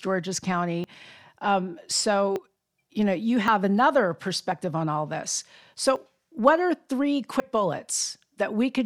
George's County. Um, so, you know, you have another perspective on all this. So, what are three quick bullets that we could